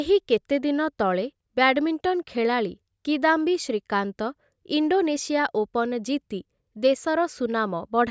ଏହି କେତେଦିନ ତଳେ ବ୍ୟାଡ଼ମିଣ୍ଟନ ଖେଳାଳି କିଦାମ୍ବି ଶ୍ରୀକାନ୍ତ ଇଣ୍ଡୋନେସିଆ ଓପନ ଜିତି ଦେଶର ସୁନାମ